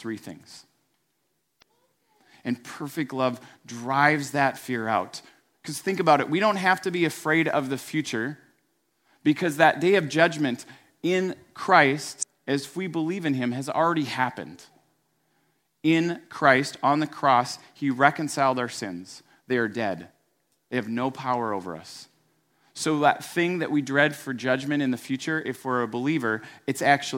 three things. And perfect love drives that fear out. Because think about it, we don't have to be afraid of the future because that day of judgment in Christ, as we believe in him, has already happened. In Christ, on the cross, he reconciled our sins. They are dead, they have no power over us. So that thing that we dread for judgment in the future, if we're a believer, it's actually